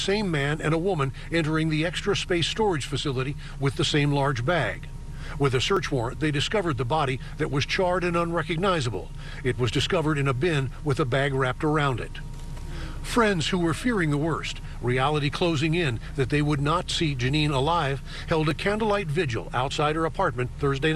same man and a woman entering the extra space storage facility with the same large bag. With a search warrant, they discovered the body that was charred and unrecognizable. It was discovered in a bin with a bag wrapped around it. Friends who were fearing the worst, reality closing in that they would not see Jeanine alive, held a candlelight vigil outside her apartment Thursday